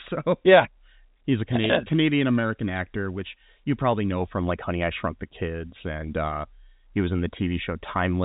So yeah, he's a Canadian Canadian American actor, which you probably know from like Honey I Shrunk the Kids, and uh, he was in the TV show Timeless